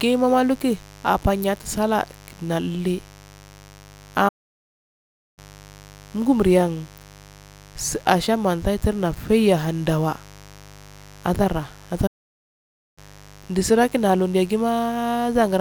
gi malugi apanya tu sallah lalle gumani yan su abiyam ya tatu furi ya dawa azara azaru ndu surgi ndalu gi ma